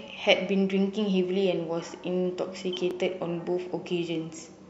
had been drinking heavily and was intoxicated on both occasions